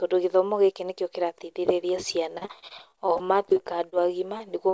tondũ gĩthomo gĩkĩ nĩkĩo kĩrateithĩrĩria ciana oho matuĩka andũ agima nĩguo